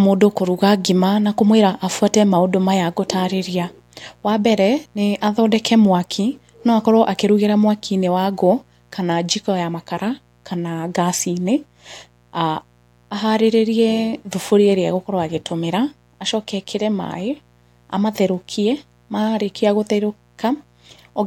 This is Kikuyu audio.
mũndũ kũruga ngima na kũmwĩra abuate maũndũ maya ngũtarĩria. Wa mbere nĩ athondeke mwaki, no akorwo akĩrugĩra mwaki-inĩ wangũ kana njiko ya makara kana ngaci-inĩ. Aharĩrĩrie thaburia ĩrĩa egukorwo agĩtũmĩra acoke ekĩre maaĩ amatherũkie, marĩkia gũtherũka,